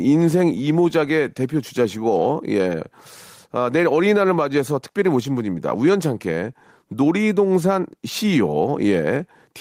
인생 이모작의 대표 주자시고 예. 아, 내일 어린이날을 맞이해서 특별히 모신 분입니다. 우연찮게 놀이동산 CEO 예.